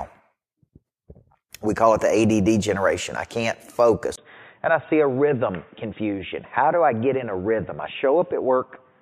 We call it the ADD generation. I can't focus. And I see a rhythm confusion. How do I get in a rhythm? I show up at work,